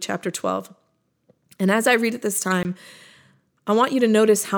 chapter 12. And as I read it this time, I want you to notice how